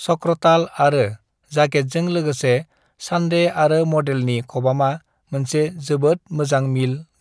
चक्रताल आरो जागेटजों लोगोसे चांडे आरो मडेलनि खबामा मोनसे जोबोद मोजां मिल